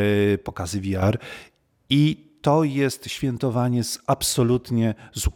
e, pokazy VR. I to jest świętowanie z absolutnie z